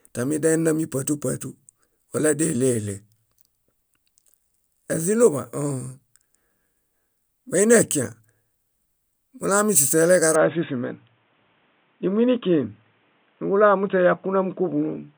tami dae enami pátu pátu wala déɭeɭe. Ezĩluḃa? Õõ. Moinekiã, mulami śiśe eleġaraa efifimen. Nimuinikin, niġuɭoġa muśe yakun ámukoḃuloom